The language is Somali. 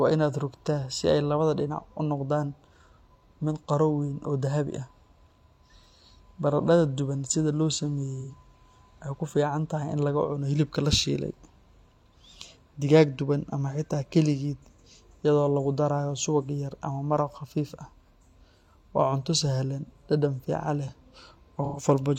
waa inaad rogtaa si ay labada dhinac u noqdaan mid qaro weyn oo dahabi ah. Baradhada duban sidan loo sameeyay waxay ku fiican tahay in lagu cuno hilibka la shiilay, digaag duban, ama xitaa kaligeed iyadoo lagu daray suugo yar ama maraq khafiif ah. Waa cunto sahlan, dhadhan fiican leh oo walba